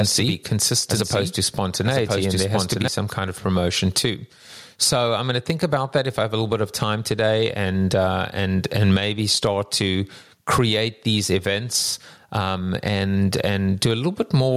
has to be consistency as opposed to spontaneity, and there has to be some kind of promotion too. So I'm going to think about that if I have a little bit of time today, and uh, and and maybe start to create these events um, and and do a little bit